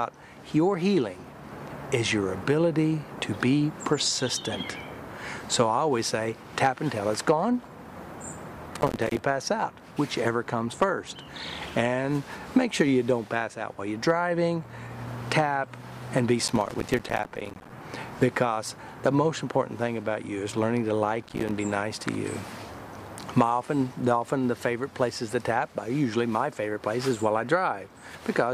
your healing is your ability to be persistent. So I always say, tap until it's gone or until you pass out, whichever comes first. And make sure you don't pass out while you're driving tap and be smart with your tapping because the most important thing about you is learning to like you and be nice to you. My often, the often the favorite places to tap, usually my favorite place is while I drive because